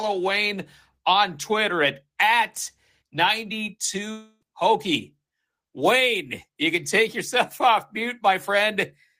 Wayne on Twitter at, at 92Hokie. Wayne, you can take yourself off mute, my friend.